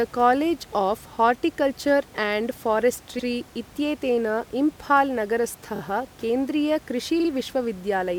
the college of horticulture and forestry इत्येतेन इम्फाल् नगरस्थः केन्द्रीय कृषि विश्वविद्यालयः